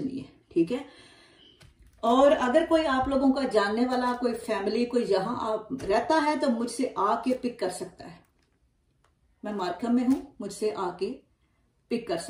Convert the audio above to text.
नहीं है ठीक है और अगर कोई आप लोगों का जानने वाला कोई फैमिली कोई जहां आप रहता है तो मुझसे आके पिक कर सकता है मैं मार्कम में हूं मुझसे आके पिक कर